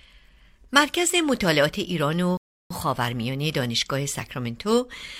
مرکز مطالعات ایران و خاورمیانه دانشگاه ساکرامنتو